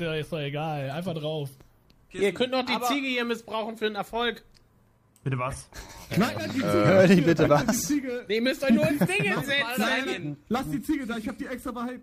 ja, ist doch egal. Einfach drauf. Kissen. Ihr könnt noch die Aber Ziege hier missbrauchen für den Erfolg. Bitte was? Nein, die äh, Ziege. Hör die bitte was? Die Nee, müsst euch nur ins Ding setzen. Nein, die Ziege da, ich hab die extra behalten.